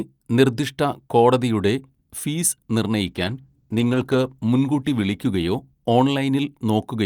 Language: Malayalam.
നിർദ്ദിഷ്ട കോടതിയുടെ ഫീസ് നിർണ്ണയിക്കാൻ, നിങ്ങൾക്ക് മുൻകൂട്ടി വിളിക്കുകയോ ഓൺലൈനിൽ നോക്കുകയോ